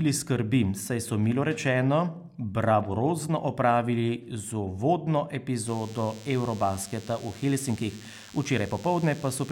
skrbi, saj so milo rečeno bravurozno opravili z uvodno epizodo eurobasketa v Helsinkih, včeraj popoldne pa so